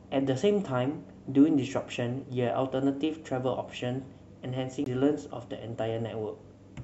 at the same time during disruption you have alternative travel option enhancing resilience of the entire network